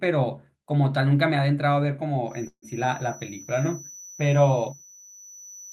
pero como tal nunca me ha adentrado a ver como en sí la, la película, ¿no? Pero.